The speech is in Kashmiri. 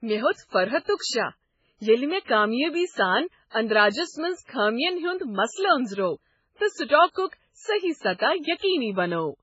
مےٚ ہیوٚت فرحتک شہہ ییٚلہ مےٚ كامیٲبی سان اندراجس منز خٲمِین ہٖند مسلہٕ أنٛزروو تہٕ سٹاکک صحیح سطح ییٚقینی بنوو۔